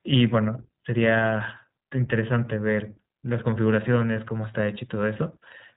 Y bueno, sería interesante ver las configuraciones, cómo está hecho y todo eso.